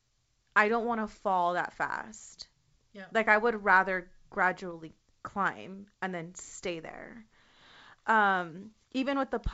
I don't want to fall that fast. Yeah. Like I would rather gradually climb and then stay there. Um even with the